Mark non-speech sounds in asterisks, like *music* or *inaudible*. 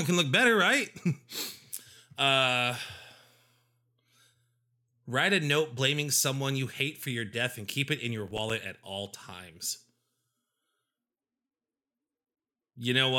can look better, right? *laughs* uh Write a note blaming someone you hate for your death and keep it in your wallet at all times. You know